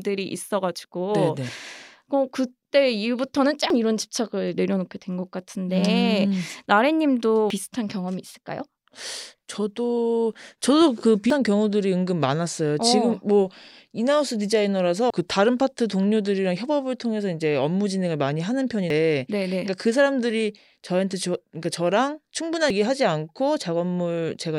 있어가지고 어, 그때 이후부터는 약간 이런 집착을 내려놓게 된 것 같은데 음. 나래님도 비슷한 경험이 있을까요? 저도 저도 그 비슷한 경우들이 은근 많았어요. 어. 지금 뭐 인하우스 디자이너라서 그 다른 파트 동료들이랑 협업을 통해서 이제 업무 진행을 많이 하는 편인데 그러니까 그 사람들이 저한테 저 그러니까 저랑 충분한 이야기 하지 않고 작업물 제가